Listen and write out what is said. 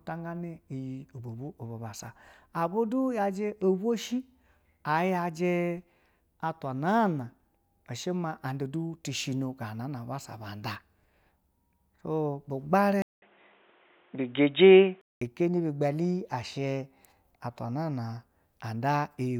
ulanganɛ iyi ubo bu ububassa, abady yaje oboshi ayaje atula anana she ma anda fu tishino gananaa na abassa banda, so bu gbure bugeje keeni bugba liyo yi ashe atwa na naa a anda iyi